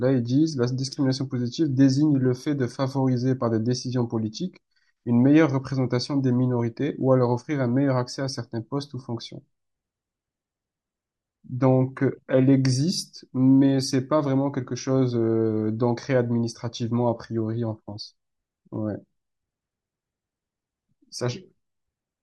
Là, ils disent, la discrimination positive désigne le fait de favoriser par des décisions politiques une meilleure représentation des minorités ou à leur offrir un meilleur accès à certains postes ou fonctions. Donc, euh, elle existe, mais c'est pas vraiment quelque chose euh, d'ancré administrativement a priori en France. Ouais. Sach-